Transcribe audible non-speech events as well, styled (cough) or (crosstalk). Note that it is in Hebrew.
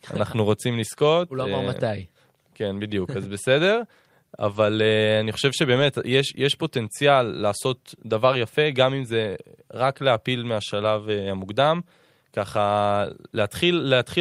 אנחנו רוצים לזכות. (laughs) הוא לא אמר אה, מתי. כן, בדיוק, אז בסדר. אבל uh, אני חושב שבאמת יש, יש פוטנציאל לעשות דבר יפה, גם אם זה רק להפיל מהשלב uh, המוקדם. ככה להתחיל, להתחיל